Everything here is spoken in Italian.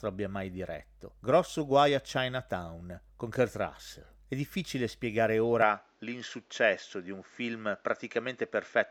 abbia mai diretto. Grosso guai a Chinatown con Kurt Russell. È difficile spiegare ora l'insuccesso di un film praticamente perfetto